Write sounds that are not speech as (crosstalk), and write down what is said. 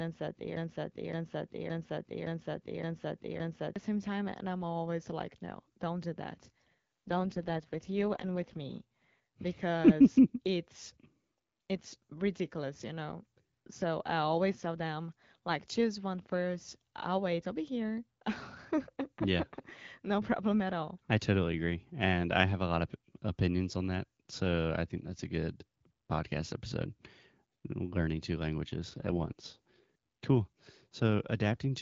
the same time and I'm always like no, don't do that. Don't do that with you and with me because (laughs) it's it's ridiculous, you know. So I always tell them like choose one first. I'll wait. I'll be here. (laughs) yeah. No problem at all. I totally agree, and I have a lot of opinions on that. So I think that's a good podcast episode. Learning two languages at once. Cool. So adapting to